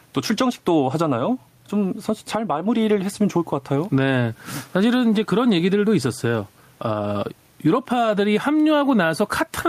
또 출정식도 하잖아요. 좀 사실 잘 마무리를 했으면 좋을 것 같아요. 네. 사실은 이제 그런 얘기들도 있었어요. 어, 유럽파들이 합류하고 나서